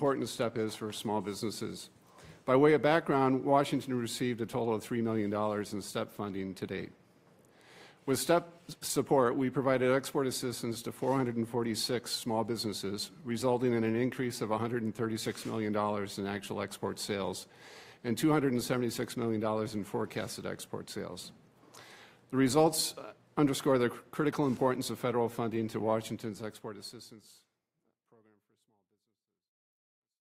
important STEP is for small businesses. By way of background, Washington received a total of $3 million in STEP funding to date. With STEP support, we provided export assistance to 446 small businesses, resulting in an increase of $136 million in actual export sales and $276 million in forecasted export sales. The results underscore the critical importance of federal funding to Washington's export assistance program for small businesses, the